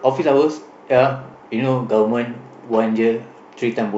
office hours ya you know government one year three time